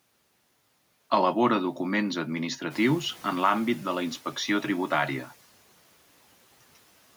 Elabora documents administratius en l'àmbit de la inspecció tributària.